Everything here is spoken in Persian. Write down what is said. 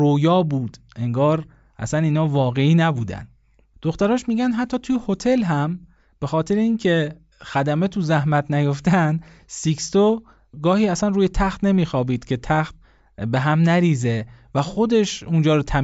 رویا بود انگار اصلا اینا واقعی نبودن دختراش میگن حتی توی هتل هم به خاطر اینکه خدمه تو زحمت نیفتن سیکستو گاهی اصلا روی تخت نمیخوابید که تخت به هم نریزه و خودش اونجا رو تمیز